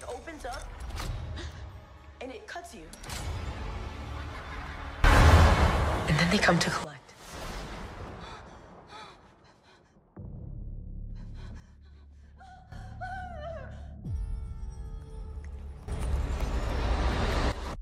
opens up and it cuts you. And then they come to collect.